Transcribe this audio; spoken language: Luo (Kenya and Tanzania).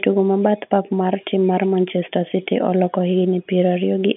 jatugo ma bath pap mar tim mar manchester city Oleko higni piero ariyo gi